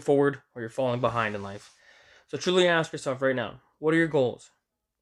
forward or you're falling behind in life. So truly ask yourself right now, what are your goals?